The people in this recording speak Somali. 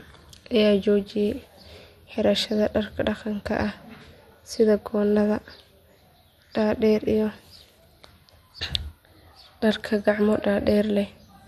ayaa joojiyay xirashada dharka dhaqanka ah sida goonnada dhaadheer iyo dharka gacmo dhaadheer leh